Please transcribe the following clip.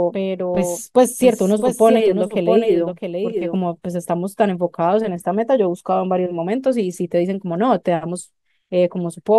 pero pues, pues cierto, uno supone y es lo que he leído, porque como pues estamos tan enfocados en esta meta, yo he buscado en varios momentos y si te dicen como no, te damos eh, como